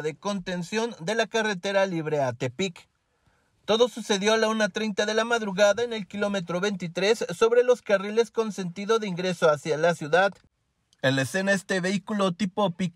de contención de la carretera libre a Tepic. Todo sucedió a la 1.30 de la madrugada en el kilómetro 23 sobre los carriles con sentido de ingreso hacia la ciudad. En la escena este vehículo tipo pickup